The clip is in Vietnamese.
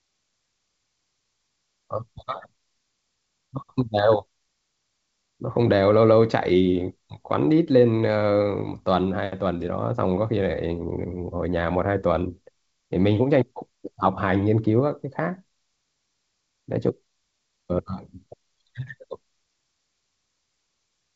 không đều nó không đều lâu lâu chạy quán ít lên ờ, một tuần hai tuần gì đó xong có khi lại ngồi nhà một hai tuần thì mình cũng tranh thủ học hành nghiên cứu các cái khác nói chung ờ,